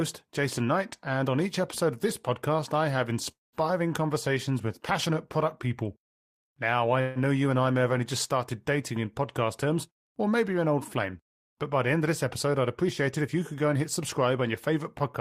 host, Jason Knight, and on each episode of this podcast, I have inspiring conversations with passionate product people. Now, I know you and I may have only just started dating in podcast terms, or maybe you're an old flame, but by the end of this episode, I'd appreciate it if you could go and hit subscribe on your favourite podcast